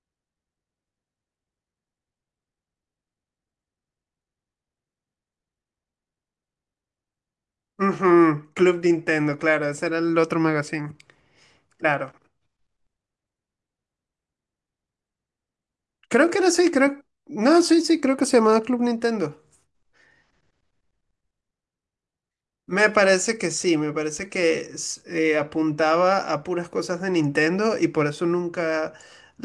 Ujú, Club Nintendo, claro, ese era el otro magazine. Claro. Creo que era así, creo. No, sí, sí, creo que se llamaba Club Nintendo. Me parece que sí, me parece que s- eh, apuntaba a puras cosas de Nintendo y por eso nunca